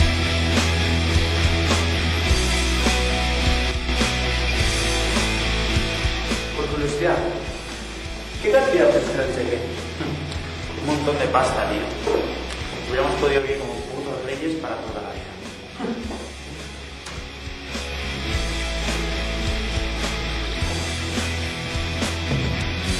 Mira, ¿Qué cantidad de el cheque? Un montón de pasta, tío. Hubiéramos podido vivir como putos reyes para toda la vida.